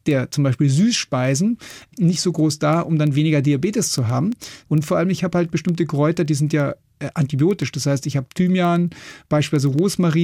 der zum Beispiel Süßspeisen nicht so groß da, um dann weniger Diabetes zu haben. Und vor allem, ich habe halt bestimmte Kräuter, die sind ja äh, antibiotisch. Das heißt, ich habe Thymian, beispielsweise Rosmarin